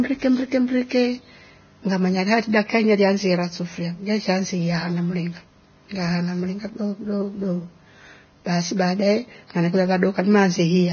mrike, mrike. mrikee ngamanya haatri dakikayi naliansa ira sufria ngeshaansa ihaluu mringa ngaalu mrika kidogo kidogo kidogo baasi baadae kavekolya fya dooka fime ansa ihiiya